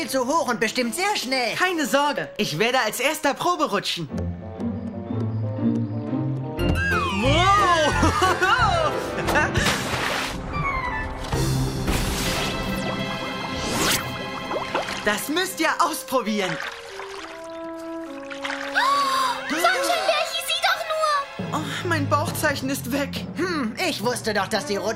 zu hoch und bestimmt sehr schnell. Keine Sorge, ich werde als erster Probe rutschen. Wow! Das müsst ihr ausprobieren. Oh, mein Bauchzeichen ist weg. Hm, ich wusste doch, dass die Rutsche